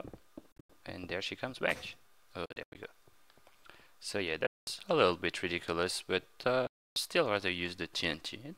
and there she comes back oh there we go so yeah that's a little bit ridiculous but uh, still rather use the TNT it's